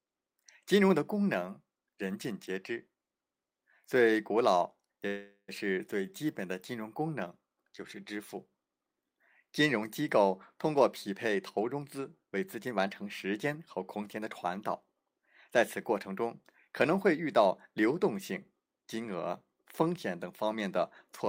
金融的功能人尽皆知，最古老也是最基本的金融功能就是支付。金融机构通过匹配投融资，为资金完成时间和空间的传导，在此过程中可能会遇到流动性、金额、风险等方面的错